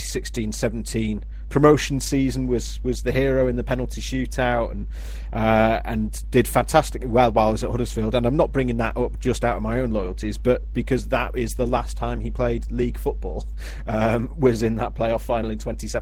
2016-17 promotion season was was the hero in the penalty shootout and uh, and did fantastically well while I was at Huddersfield. And I'm not bringing that up just out of my own loyalties, but because that is the last time he played league football um, was in that playoff final in 2017.